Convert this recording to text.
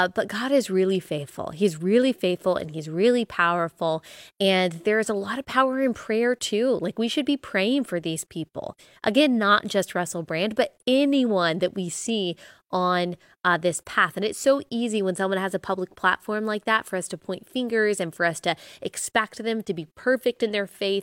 but God is really faithful. He's really faithful and He's really powerful. And there's a lot of power in prayer too. Like we should be praying for these people. Again, not just Russell Brand, but anyone that we see on uh, this path. And it's so easy when someone has a public platform like that for us to point fingers and for us to expect them to be perfect in their faith